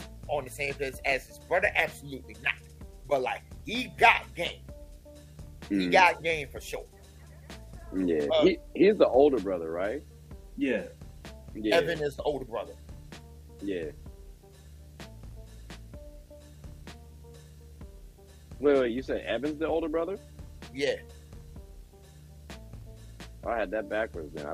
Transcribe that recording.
on the same place as his brother, absolutely not. But like he got game. He mm. got game for sure. Yeah, uh, he, he's the older brother, right? Yeah. yeah. Evan is the older brother. Yeah. Wait, wait, you said Evan's the older brother? Yeah. I had that backwards then. I